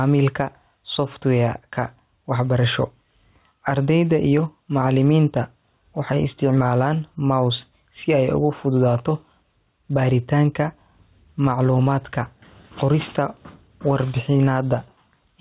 macaamilka software-ka waxbarasho. Ardayda iyo macallimiinta waxay isticmaalaan mouse si ay ugu fududaato baaritaanka macluumaadka, qorista warbixinnada,